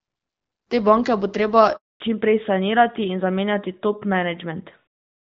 Te banke bo treba čim prej sanirati in zamenjati top menedžment.